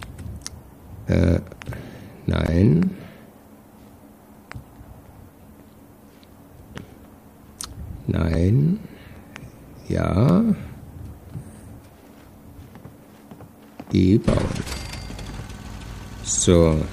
Äh, nein. Nein. Ja. E bauen. So.